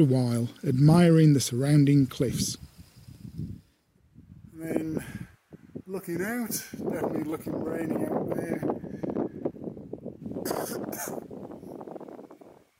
a while, admiring the surrounding cliffs. And then looking out, definitely looking rainy out there.